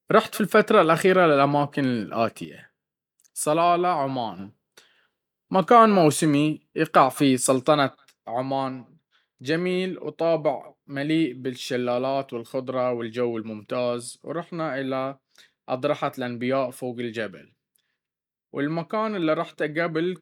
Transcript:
رحت في الفترة الاخيرة الى الأماكن الأنية: صلالة ( عمان ): مكان موسمي يقع في سلطنة عمان جميل وطابع طبيعي مليئ بالشلالات والخضرة والجو الممتاز ورحنا الى أضرحة الأنبياء فوق الجبال. والمكان اللي رحته قبل